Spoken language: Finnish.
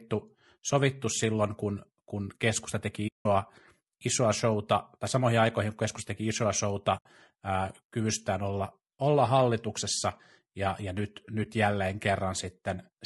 sovittu, sovittu silloin, kun, kun keskusta teki isoa isoa showta, tai samoihin aikoihin, kun keskus teki isoa showta ää, kyvystään olla, olla hallituksessa, ja, ja nyt, nyt jälleen kerran sitten